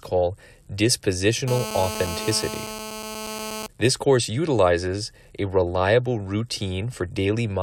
call dispositional authenticity. This course utilizes a reliable routine for daily